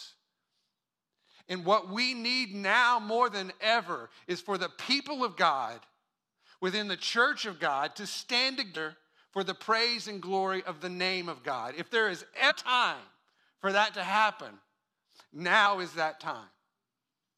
And what we need now more than ever is for the people of God within the church of God to stand together for the praise and glory of the name of God. If there is ever time for that to happen, now is that time.